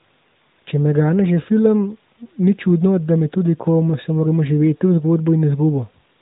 Če me gane že film, ni čudno, da me tudi, ko se moram vživeti v zgodbo in izgubo.